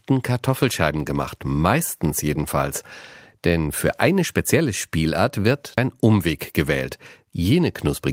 Kartoffelscheiben gemacht, meistens jedenfalls. Denn für eine spezielle Spielart wird ein Umweg gewählt. Jene knusprigen